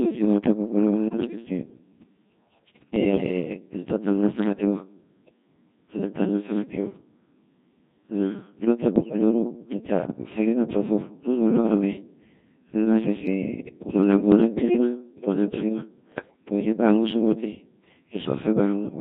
ŋsɩ mɔ tákuku lɔ, ŋñná sɩsɩ ŋtá taŋná sáratí bɔɔ, ŋtá taŋná sáratí bɔɔ ŋnáa? Lɔ tákuku lɔ, ŋta fɛlɛnatɔ vʋʋ. Ñŋwɛ lɔɔrɩmɛ, ŋñná sɩsɩ ŋwɛná, bʋ wɛná girimá. Bʋ yelé báa aŋʋʋ sʋrʋ ɔ tɩ ɩ sɔfɛ báa aŋʋʋ ɔ